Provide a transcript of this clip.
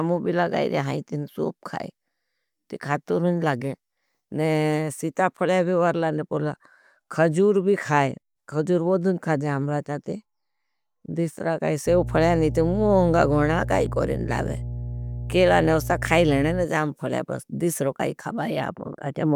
हामू भी लगाई ने हाई थीन सूप खाई थी खातूर लागे। और सीता फड़या फड़या फड़या थी खाजूर भी खाई खाजूर बोदन खाई जाम राचा थी। दिसरा काई सेव फड़या नी ती मोंगा गुणा काई कोरिण लावे केला ने उससा खाई लेने ने जाम फड़या पर दिसरो काई खाई लावे आपने काई